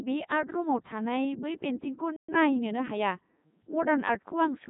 बे आर्ट रुमाव थानाय बै पेन्टिंखौ नायनोनो हाया, मडार्न आर्टखौ आं